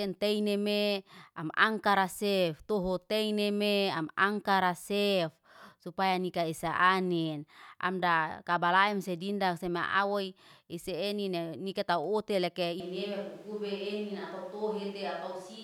raisenteineme am angkara sef tohoteineme, am angkara sef, supaya nika esa anin. Amda kabalaimse sedindak sema auwoy is se enine, nika taoteleke inewe kukube enina atau tohite atau